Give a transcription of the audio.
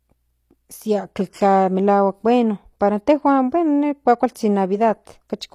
si intla melahuak bueno para intejuan bueno ine kuakualzhin in navidad yi